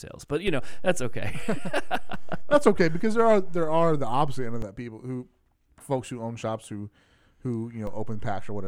sales. But you know, that's okay. that's okay because there are there are the opposite end of that people who, folks who own shops who, who you know open packs or